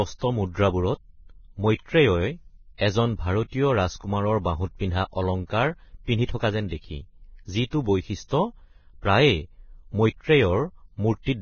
স্পষ্ট মুদ্ৰাবোৰত মৈত্ৰেয়ই এজন ভাৰতীয় ৰাজকুমাৰৰ বাহুত পিন্ধা অলংকাৰ পিন্ধি থকা যেন দেখি, যিটো বৈশিষ্ট্য প্ৰায়ে মৈত্ৰেয়ৰ মূৰ্তিত